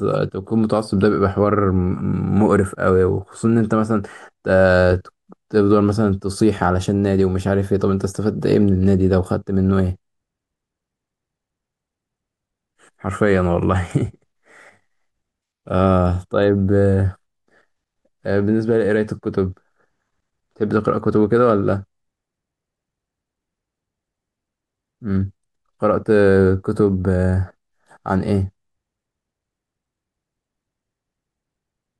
ت- تكون متعصب ده بيبقى حوار م- مقرف أوي وخصوصا إن أنت مثلا ت- تفضل مثلا تصيح علشان نادي ومش عارف إيه طب أنت استفدت إيه من النادي ده وخدت منه إيه؟ حرفيا والله آه طيب آه بالنسبة لقراية الكتب تحب تقرأ كتب وكده ولا؟ مم. قرأت آه، كتب آه، عن إيه؟